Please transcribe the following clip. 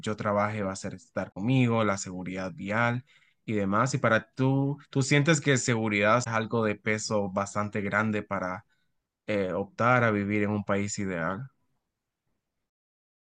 yo trabaje va a ser estar conmigo, la seguridad vial y demás. Y para tú, ¿tú sientes que seguridad es algo de peso bastante grande para eh, optar a vivir en un país ideal?